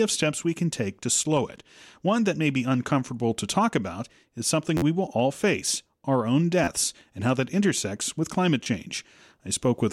of steps we can take to slow it. One that may be uncomfortable to talk about is something we will all face our own deaths and how that intersects with climate change. I spoke with